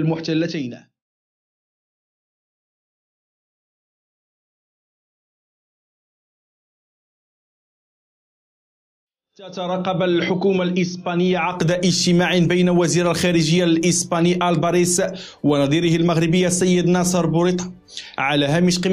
المحتلتين تترقب الحكومة الإسبانية عقد اجتماع بين وزير الخارجية الإسباني ألباريس ونظيره المغربي السيد ناصر بوريطة على هامش قمة